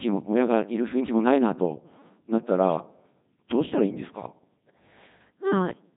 気も親がいる雰囲気もないなとなったらどうしたらいいんですか、まあ、